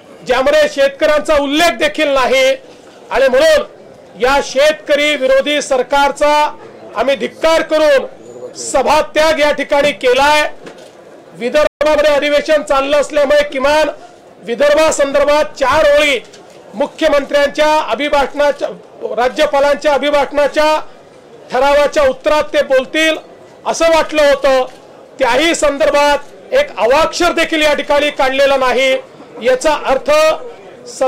ज्यामध्ये शेतकऱ्यांचा उल्लेख देखील नाही आणि म्हणून या शेतकरी विरोधी सरकारचा आम्ही धिक्कार करून सभात्याग या ठिकाणी केलाय विदर्भामध्ये अधिवेशन चाललं असल्यामुळे किमान विदर्भासंदर्भात चार ओळी मुख्यमंत्र्यांच्या अभिभाषणाच्या राज्यपालांच्या अभिभाषणाच्या ठरावाच्या उत्तरात ते बोलतील असं वाटलं होतं त्याही संदर्भात एक अवाक्षर देखील या ठिकाणी काढलेला नाही याचा अर्थ